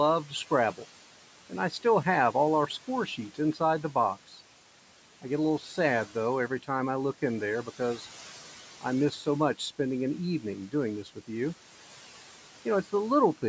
loved Scrabble, and I still have all our score sheets inside the box. I get a little sad, though, every time I look in there because I miss so much spending an evening doing this with you. You know, it's the little